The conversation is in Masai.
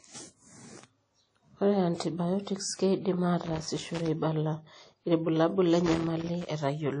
Ore iantibiotics keidimi aataasishore eibala irbulabul lenyamali etayioloki.